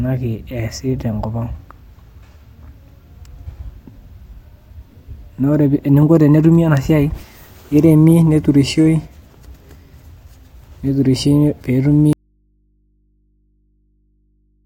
ake eesi tenkop ang. Nore eninko tenetumi enasiai, kiremi neturishoi, neturishoi petumi